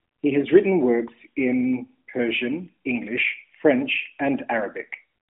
He has written works in Persian, English, French, and Arabic.